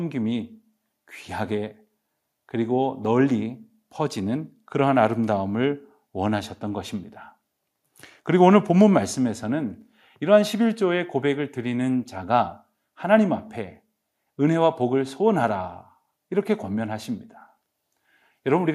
섬김이 귀하게 그리고 널리 퍼지는 그러한 아름다움을 원하셨던 것입니다. 그리고 오늘 본문 말씀에서는 이러한 11조의 고백을 드리는 자가 하나님 앞에 은혜와 복을 소원하라 이렇게 권면하십니다. 여러분 우리가